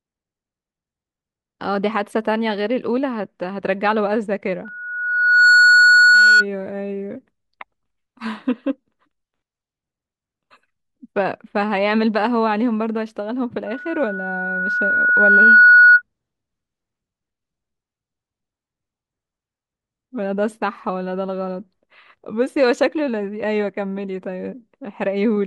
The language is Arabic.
اه دي حادثة تانية غير الاولى هت... هترجع له بقى الذاكرة ايوه ايوه ف... فهيعمل بقى هو عليهم برضو هيشتغلهم في الاخر ولا مش هي... ولا ولا ده الصح ولا ده الغلط بصي هو شكله لذيذ ايوه كملي طيب احرقيهولي